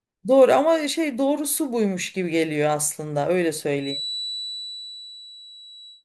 Doğru ama şey doğrusu buymuş gibi geliyor aslında öyle söyleyeyim.